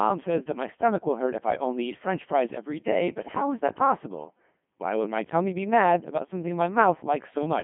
mom says that my stomach will hurt if I only eat french fries every day, but how is that possible? Why would my tummy be mad about something my mouth likes so much?